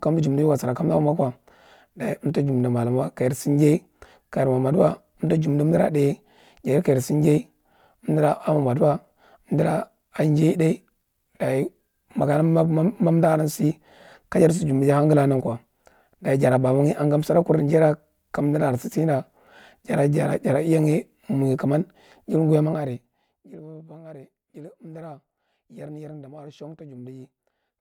umdige sira kanda moko daye umta jumdi mallumwa kafarsi jay ka jar mo maduwa umtara jundi umdare thathye ka jar si jay umdulaka amo maduwa umdudaka ayey thathy daye makana rnian da aran si ka jar si jumdiye hanglaka danko daye jaran babanye aga sudda kur jayera ka umdi da are sida ɗaye jara iyanye mowighu kumman jiri nguyaman are jiri vom are jiri umdu ra yarga aran shon ta jumdige